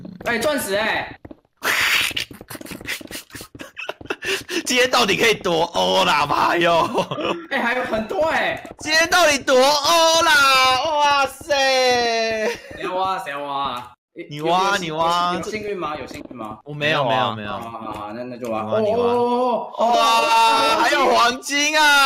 哎，钻石哎。今天到底可以多欧啦妈哟，哎，还有很多哎！今天到底多欧啦？哇塞！谁挖？谁挖？女娲，女娲！幸运吗？有幸运吗？我没有，没有，没有。好好好，那那就挖你娲。哇！还有黄金